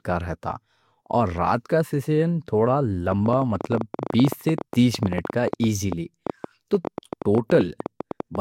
کا رہتا اور رات کا سیشن تھوڑا لمبا، مطلب بیس سے تیس منٹ کا، ایزی لی تو ٹوٹل